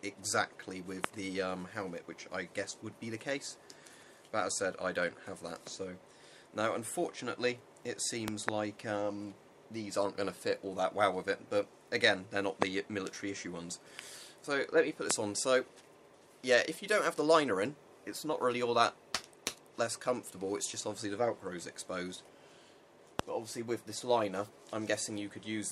exactly with the um, helmet, which I guess would be the case. But as said, I don't have that, so... Now, unfortunately, it seems like um, these aren't going to fit all that well with it, but again, they're not the military issue ones. So let me put this on. So yeah, if you don't have the liner in, it's not really all that less comfortable. It's just obviously the Velcro's exposed. But obviously with this liner, I'm guessing you could use